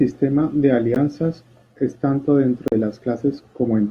sistema de alianzas es tanto dentro de las clases como entre